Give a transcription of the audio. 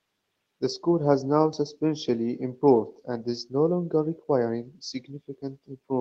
The school has now substantially improved and is no longer requiring significant improvement.